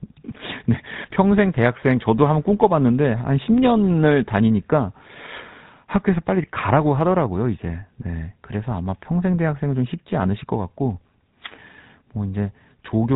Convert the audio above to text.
네, 평생 대학생 저도 한번 꿈꿔봤는데 한 10년을 다니니까 학교에서 빨리 가라고 하더라고요, 이제. 네. 그래서 아마 평생 대학생은 좀 쉽지 않으실 것 같고, 뭐 이제 조교를